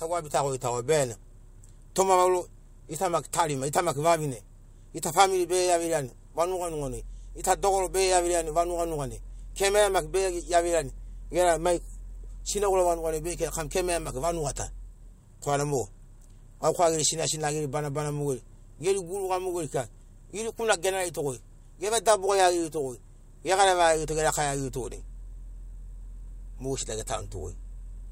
ta wa bita goitagoa bena toma vauro gita maki tarima gita maki vavine gita family bege iavirani vanuga nugana gita dogoro bege iavirani vanuga nuganai kemaea maki bege iavirani gera mai sinaugoro vanuganai bege kirani kam kemaea maki vanugata korana mo gauka geri sinasina geri banabana mogeri geri guruga mogeri kika irikuna genaritogoi geve daboga iagiritogoi gegareva iagiritogoi gegareva iagiritogoi geraka iagiritogoi dainai mogesina getanutogoi